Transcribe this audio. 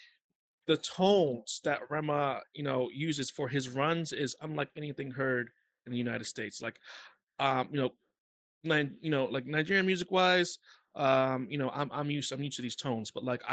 the tones that Rema you know uses for his runs is unlike anything heard in the United States. Like, um, you know, you know, like Nigerian music wise, um, you know, I'm I'm used I'm used to these tones, but like I